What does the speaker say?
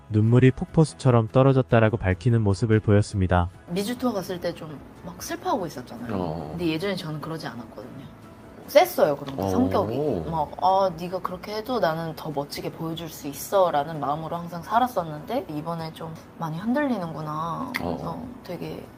눈물이 폭포수처럼 떨어졌다라고 밝히는 모습을 보였습니다. 미주 투어 갔을 때 좀 막 슬퍼하고 있었잖아요. 어. 근데 예전에 저는 그러지 않았거든요. 셌어요 그런 게 어. 성격이 막아 네가 그렇게 해도 나는 더 멋지게 보여줄 수 있어라는 마음으로 항상 살았었는데 이번에 좀 많이 흔들리는구나 어. 그래서 어. 되게